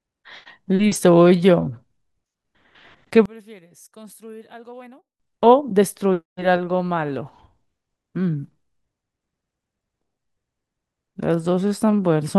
Listo, voy yo. ¿Qué prefieres? ¿Construir algo bueno o destruir algo malo? Mm, las dos están buenas,